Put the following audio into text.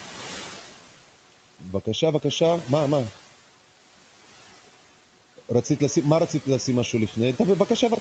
בבקשה, בבקשה, מה, מה? רצית לשים, מה רצית לשים משהו לפני? בבקשה,